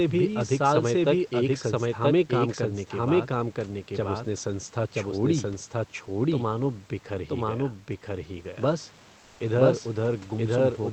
बीस साल से भी अधिक समय तक एक संस्था में काम करने के बाद जब उसने संस्था छोड़ी तो मानो बिखर ही गया। बस इधर उधर गुमसुम